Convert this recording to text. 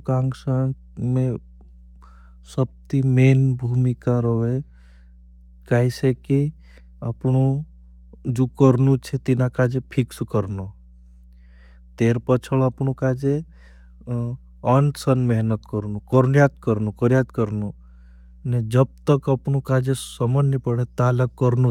महतुकांक्षा में सब्ती में भुमिकार होई कैसे की अपनु जो करनुज़ है। तीना काज़े फिक्स करन। तेर पछल अपनु काज़े अन्चन मेहनत करन। करन्याच करन। कर्याच करन। जब तक अपनु काज़े समन नी पड़े ताला करन।